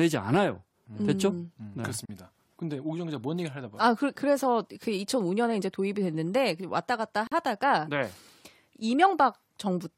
내지 않아요. 음. 됐죠? 음. 네. 음, 그렇습니다. 근데 오기정 기자 뭔 얘기를 하다 봐. 아, 그, 래서그 2005년에 이제 도입이 됐는데 그 왔다 갔다 하다가 네. 이명박 정부